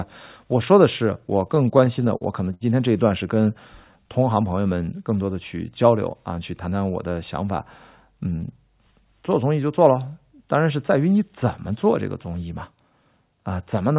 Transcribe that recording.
我说的是，我更关心的，我可能今天这一段是跟同行朋友们更多的去交流啊，去谈谈我的想法。嗯，做综艺就做了，当然是在于你怎么做这个综艺嘛，啊，怎么